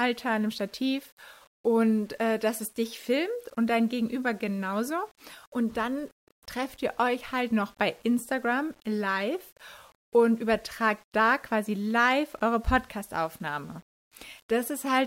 Halter, in einem Stativ. Und äh, dass es dich filmt und dein Gegenüber genauso. Und dann trefft ihr euch halt noch bei Instagram live und übertragt da quasi live eure Podcast-Aufnahme. Das ist halt